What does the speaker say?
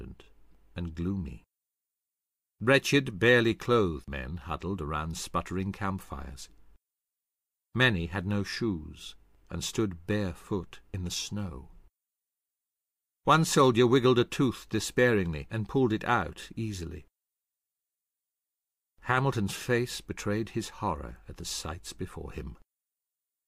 and gloomy. Wretched, barely clothed men huddled around sputtering campfires. Many had no shoes and stood barefoot in the snow. One soldier wiggled a tooth despairingly and pulled it out easily. Hamilton's face betrayed his horror at the sights before him.